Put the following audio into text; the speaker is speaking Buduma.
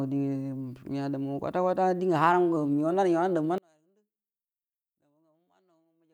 di nya kwata kwata dingə hanun ngə mingau wan ngen wanungə dan mawa yarə ngundu damma ngamma